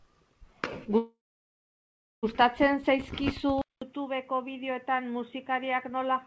Gustatzen zaizkizu Youtubeko bideoetan musikariak nola janzten diren?